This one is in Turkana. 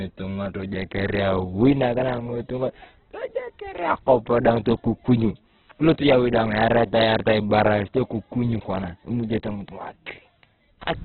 ng'itung’a tojeker awi naka na ng’itung’a tojeker akop daang tokukunyu. Ilot yong awidaang, enyaritae ibarasit ekukunyu kona kimujae ng'itung'a akiring,